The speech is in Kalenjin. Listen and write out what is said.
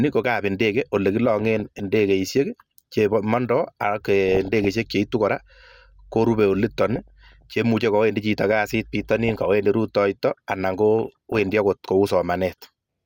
ko kap indege ole kilang'en indegeishek chemandai ak indegeishek cheitun kora korupe oliton, cheimuche kawendi chito kasiit pitonin, kawendi rutoito anan akot kou somanet.